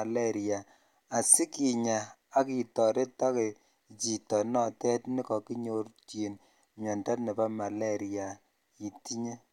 malaria asikinya ak itoretoke chito notet nekokinyorchin miondo nebo malaria itinye.